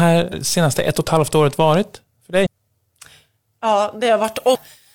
här, senaste ett och ett halvt året varit för dig? Ja, det har varit